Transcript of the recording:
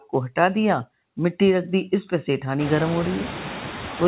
को हटा दिया मिट्टी रख दी इस पे सेठानी गर्म हो रही है